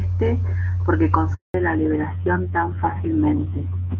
este, porque concede la liberación tan fácilmente.